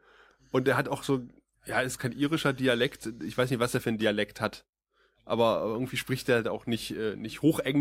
und der hat auch so, ja, ist kein irischer Dialekt, ich weiß nicht, was er für ein Dialekt hat aber irgendwie spricht er halt auch nicht, äh, nicht Hochenglisch